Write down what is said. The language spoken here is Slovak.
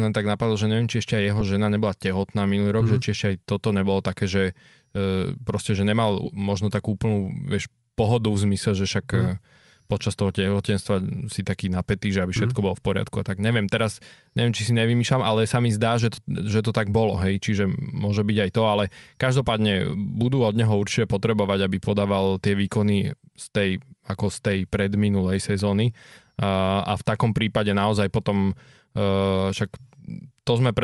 len tak napadlo, že neviem, či ešte aj jeho žena nebola tehotná minulý rok, mm. že mhm. či ešte aj toto nebolo také, že e, proste, že nemal možno takú úplnú, vieš, pohodu v zmysle, že však mm. počas toho tehotenstva si taký napätý, že aby mhm. všetko mm. bolo v poriadku a tak. Neviem, teraz neviem, či si nevymýšľam, ale sa mi zdá, že to, že to tak bolo, hej, čiže môže byť aj to, ale každopádne budú od neho určite potrebovať, aby podával tie výkony z tej, ako z tej predminulej sezóny a v takom prípade naozaj potom e, však to sme